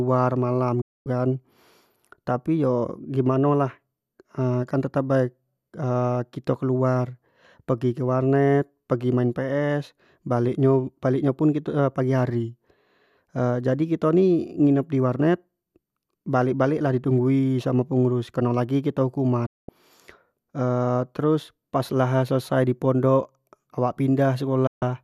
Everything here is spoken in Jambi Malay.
kelaur malam kan, tapi iyo gimano lah kan tetap bae kito keluar, pergi ke warnet, pergi main ps, balek nyo pun kito pagi hari jadi kito ni nginep di warnet, balek- balek lah di tunggui samo pengurus keno lagi kito hukuman terus pas lah selesai pondok awak pindah sekolah,